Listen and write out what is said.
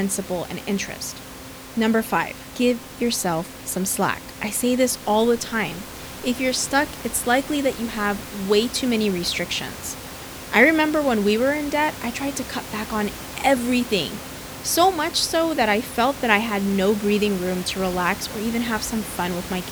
principal and interest. Number five, give yourself some slack. I say this all the time. If you're stuck, it's likely that you have way too many restrictions. I remember when we were in debt, I tried to cut back on everything so much so that I felt that I had no breathing room to relax or even have some fun with my